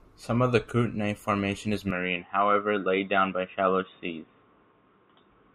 Some of the Kootenai Formation is marine, however, laid down by shallow seas.